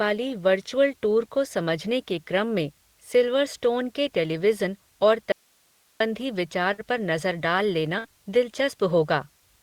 virtual tour को समझने के क्रम में, सिल्वरस्टोन के टेलीविज़न और संबंधी विचार पर नज़र डाल लेना, दिलचस्प होगा